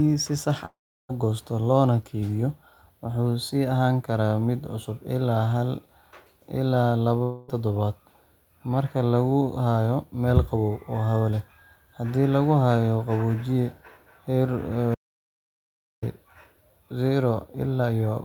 si sax goosto loona kaydiyo, wuxuu sii ahaan karaa mid cusub ilaa hal ilaa laba toddobaad marka lagu hayo meel qabow oo hawo leh. Haddii lagu kaydiyo qaboojiye heerkulkiisu yahay